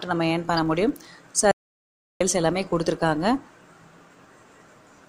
நம்ம ஏர்ன் பண்ண முடியும் ஸோ டீட்டெயில்ஸ் எல்லாமே கொடுத்துருக்காங்க